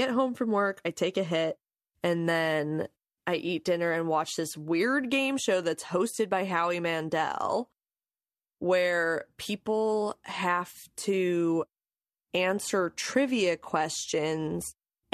home from work, I take a hit, and then I eat dinner and watch this weird game show that's hosted by Howie Mandel, where people have to answer trivia questions.